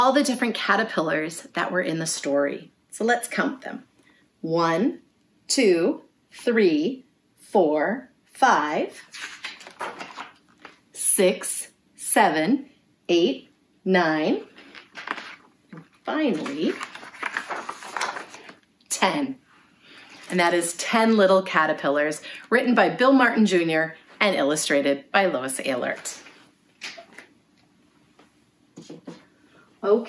all the different caterpillars that were in the story. So let's count them. One, two, three, four, five, six, seven, eight, nine, and finally 10. And that is 10 Little Caterpillars, written by Bill Martin Jr. and illustrated by Lois Ehlert.